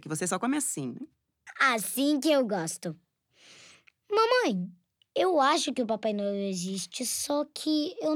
que você é só come assim. Né? Assim que eu gosto. Mamãe, eu acho que o Papai Noel existe, só que eu